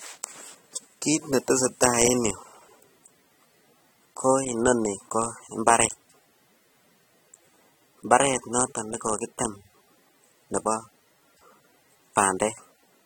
Kiit netesetaa en yuu ko inonii ko imbaret, mbaret noton nekokitem Nebo bandek,